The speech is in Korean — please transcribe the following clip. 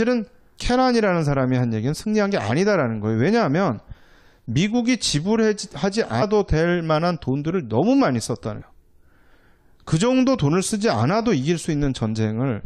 사실은 캐난이라는 사람이 한 얘기는 승리한 게 아니다라는 거예요. 왜냐하면 미국이 지불하지 않아도 될 만한 돈들을 너무 많이 썼다는 그 정도 돈을 쓰지 않아도 이길 수 있는 전쟁을